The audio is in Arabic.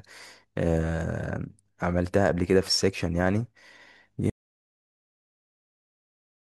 آه عملتها قبل كده في السكشن يعني يمكن بس